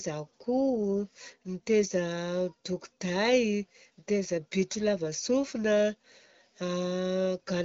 akoho, nitaiza doko-dahy, nitaiza bitro lava sofina,